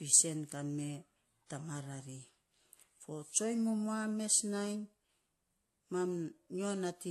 fiisen kan me tamarari fo tsoiny mumua mes nating mam nyo nating